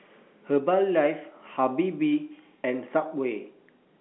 Herbalife Habibie and Subway